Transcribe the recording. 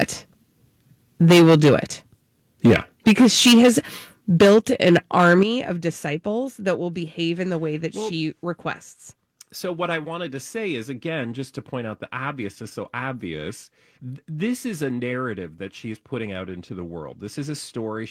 what? They will do it. Yeah. Because she has built an army of disciples that will behave in the way that well, she requests. So, what I wanted to say is again, just to point out the obvious is so obvious. Th- this is a narrative that she is putting out into the world. This is a story